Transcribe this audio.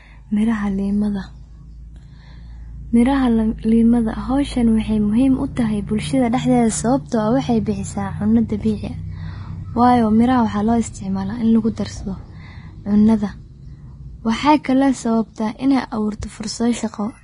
miraha liinta. Hawshan waxay muhiim u tahay bulshada sababtoo ah waxay bixisaa cunto dabiici ah. Waayo mirahan waxaa loo isticmaalaa in lagu darsado cuntada. Waxay kaloo sababtaa fursado shaqo